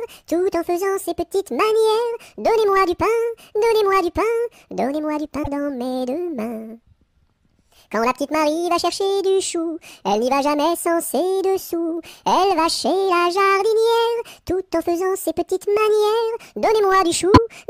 tout en faisant ses petites manières. Donnez-moi du pain, donnez-moi du pain, donnez-moi du pain dans mes deux mains la petite Marie va chercher du chou, elle n'y va jamais sans ses dessous. Elle va chez la jardinière, tout en faisant ses petites manières. Donnez-moi du chou,